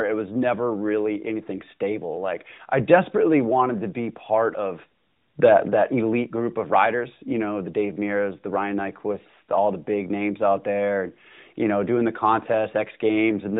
it was never really anything stable. Like I desperately wanted to be part of that that elite group of riders, you know, the Dave Mirras, the Ryan Nyquist, all the big names out there, and, you know, doing the contest, X Games, and